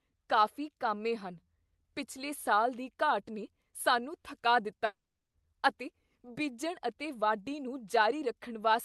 ਕਾਫ਼ੀ ਕਾਮੇ ਹਨ ਪਿਛਲੇ ਸਾਲ ਦੀ ਘਾਟ ਨੇ ਸਾਨੂੰ ਥੱਕਾ ਦਿੱਤਾ ਅਤੇ ਬੀਜਣ ਅਤੇ ਵਾਢੀ ਨੂੰ ਜਾਰੀ ਰੱਖਣ ਵਾਸਤੇ